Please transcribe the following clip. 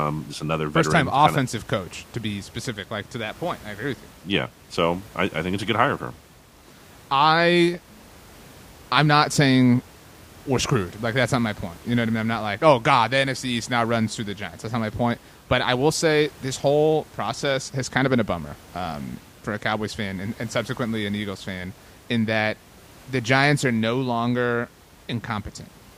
Um, just another first-time offensive of coach, to be specific. Like to that point, I agree with you. Yeah, so I, I think it's a good hire for him. I I'm not saying we're screwed. Like that's not my point. You know what I mean? I'm not like, oh God, the NFC East now runs through the Giants. That's not my point. But I will say this whole process has kind of been a bummer um, for a Cowboys fan and, and subsequently an Eagles fan, in that the Giants are no longer incompetent.